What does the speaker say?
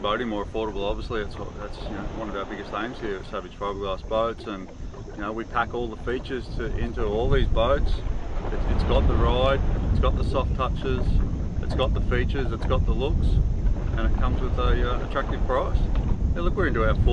boating more affordable. Obviously, that's, that's you know, one of our biggest aims here at Savage Fiberglass Boats, and you know we pack all the features to, into all these boats. It, it's got the ride, it's got the soft touches, it's got the features, it's got the looks, and it comes with a uh, attractive price. Yeah, look, we're into our